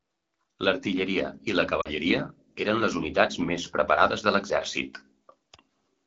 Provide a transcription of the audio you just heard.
L'artilleria i la cavalleria eren les unitats més preparades de l'exèrcit.